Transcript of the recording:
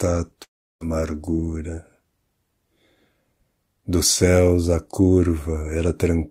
estátua amargura. Dos céus a curva era